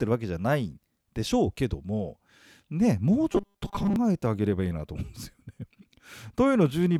るわけじゃないんでしょうけどもね、もうちょっと考えてあげればいいなと思うんですよね。というの12